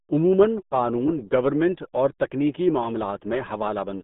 عموما قانون گورنمنٹ اور تکنیکی معاملات میں حوالہ بنتا